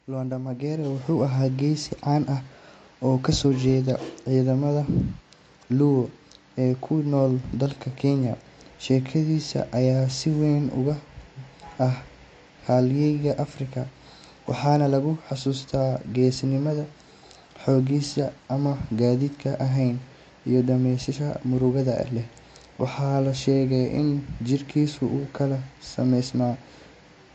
Lwanda Magere wuxuu ahaa geesi caan ah oo ka soo jeeda qoomiyadda Luo ee ku nool dalka Kenya. Sheekadiisa ayaa si weyn uga mid ah halyeeyada Afrika waxaana lagu xasuustaa geesinimadiisa, xooggiisa aan caadiga ahayn, iyo dhimashadiisa murugada leh. Waxaa la sheegay in jirkiisu uu ka samaysnaa